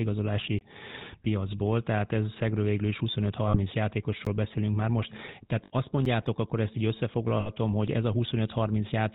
átigazolási piacból, tehát ez szegről végül is 25-30 játékosról beszélünk már most. Tehát azt mondjátok, akkor ezt így összefoglalhatom, hogy ez a 25-30